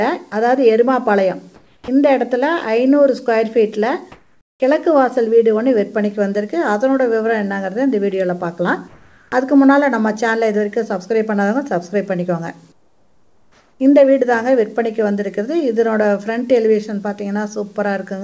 அதாவது எருமாபாளையம் இந்த இடத்துல ஐநூறு ஸ்கொயர் ஃபீட்டில் கிழக்கு வாசல் வீடு ஒன்று விற்பனைக்கு வந்திருக்கு அதனோட விவரம் என்னங்கிறத இந்த வீடியோவில் பார்க்கலாம் அதுக்கு முன்னால் நம்ம சேனலை இது வரைக்கும் சப்ஸ்கிரைப் பண்ணாதவங்க சப்ஸ்கிரைப் பண்ணிக்கோங்க இந்த வீடு தாங்க விற்பனைக்கு வந்திருக்கிறது இதனோட ஃப்ரண்ட் எலிவேஷன் பார்த்திங்கன்னா சூப்பராக இருக்குங்க